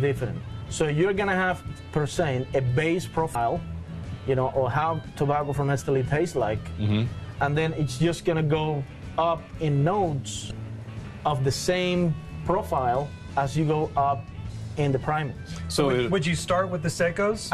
different. So you're going to have per se a base profile, you know, or how tobacco from Esteli tastes like, mm-hmm. and then it's just going to go up in nodes of the same profile as you go up in the primals. So, would, would, you start with the secos?